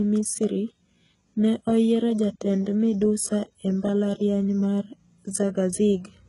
Misri ne oyiere jatend midusa e mbalariany mar Zagazig.